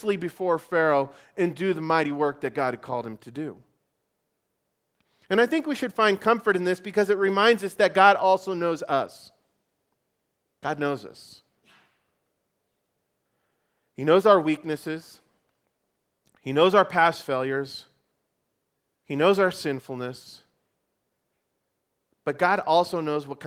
before Pharaoh and do the mighty work that God had called him to do. And I think we should find comfort in this because it reminds us that God also knows us. God knows us. He knows our weaknesses. He knows our past failures. He knows our sinfulness. But God also knows what